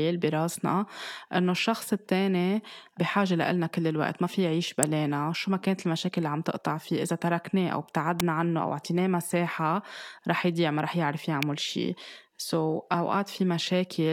براسنا انه الشخص التاني بحاجه لإلنا كل الوقت ما في يعيش بلانا شو ما كانت المشاكل اللي عم تقطع فيه اذا تركناه او ابتعدنا عنه او اعطيناه مساحه رح يضيع ما رح يعرف يعمل شيء سو so, اوقات في مشاكل